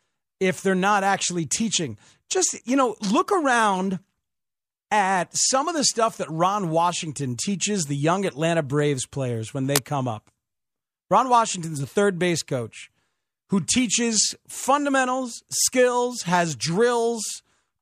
if they're not actually teaching. Just, you know, look around at some of the stuff that Ron Washington teaches the young Atlanta Braves players when they come up. Ron Washington's a third base coach who teaches fundamentals, skills, has drills,